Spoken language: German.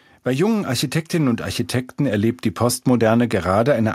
Bei jungen Architektinnen und Architekten erlebt die Postmoderne gerade eine